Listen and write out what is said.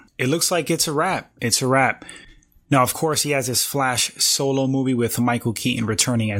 It looks like it's a wrap. It's a wrap. Now, of course, he has his Flash solo movie with Michael Keaton returning as